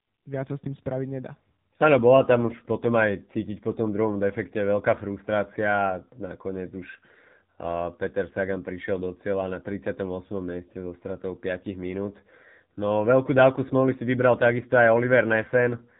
viac sa s tým spraviť nedá. Áno, bola tam už potom aj cítiť po tom druhom defekte veľká frustrácia a nakoniec už Peter Sagan prišiel do cieľa na 38. mieste so stratou 5 minút. No veľkú dávku smoly si vybral takisto aj Oliver Nesen,